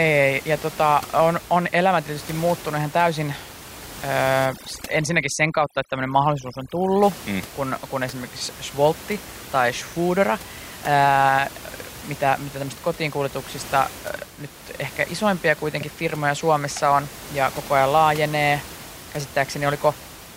ei. Ja tota, on, on elämä tietysti muuttunut ihan täysin ö, ensinnäkin sen kautta, että tämmöinen mahdollisuus on tullut, mm. kun, kun esimerkiksi Svoltti tai Schwudera, mitä, mitä tämmöistä kotiin kuljetuksista nyt ehkä isoimpia kuitenkin firmoja Suomessa on ja koko ajan laajenee. Käsittääkseni oliko –